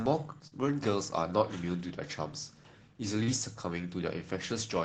girls are not immune to their charms easily succumbing to their infectious joy